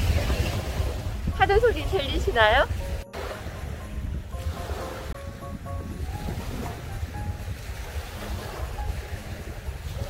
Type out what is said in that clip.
파도 소리 들리시나요?